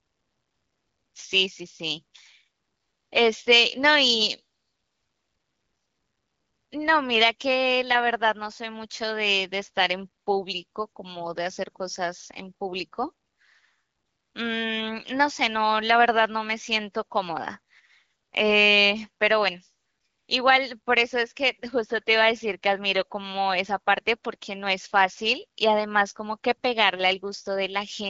sí, sí, sí. Este, no, y no, mira que la verdad no soy mucho de, de estar en público, como de hacer cosas en público. Mm, no sé, no, la verdad no me siento cómoda. Eh, pero bueno, igual por eso es que justo te iba a decir que admiro como esa parte porque no es fácil y además como que pegarle al gusto de la